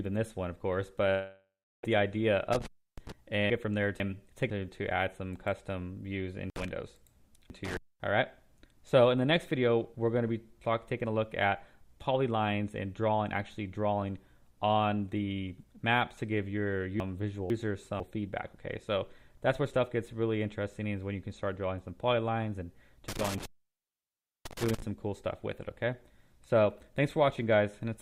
than this one, of course. But the idea of and take it from there to, to add some custom views into windows. All right. So in the next video, we're going to be talk, taking a look at polylines and drawing, actually drawing on the maps to give your user some visual feedback. Okay, so that's where stuff gets really interesting is when you can start drawing some polylines and to some cool stuff with it. Okay. So thanks for watching, guys, and until